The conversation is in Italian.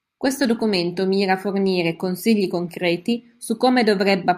Questo documento mira a fornire consigli concreti su come dovrebbe